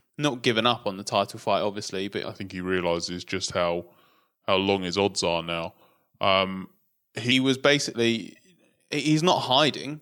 not given up on the title fight, obviously, but I think he realizes just how how long his odds are now. Um, he was basically he's not hiding.